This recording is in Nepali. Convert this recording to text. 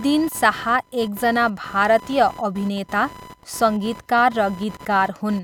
शाह एकजना भारतीय अभिनेता, सङ्गीतकार र गीतकार हुन्।